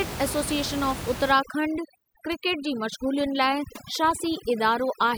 association of Uttarakhand, cricket जी मश्गूलियुनि लाइ शासी इदारो